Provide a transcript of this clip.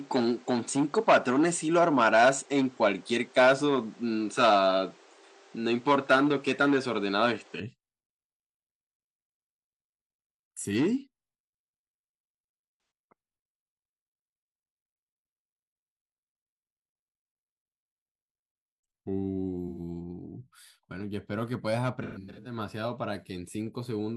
con, con cinco patrones sí lo armarás en cualquier caso, mm, o sea, no importando qué tan desordenado esté. ¿Sí? Uh, bueno, yo espero que puedas aprender demasiado para que en cinco segundos,